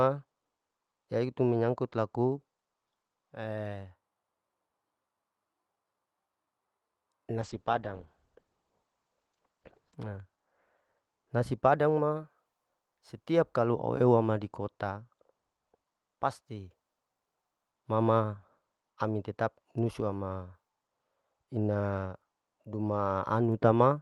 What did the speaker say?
ma yaitu menyangkut laku nasi padang ha nasi padang ma setiap kalu euma di kota pasti ma ma ami tetap nusu wa ma, ina duma anu tama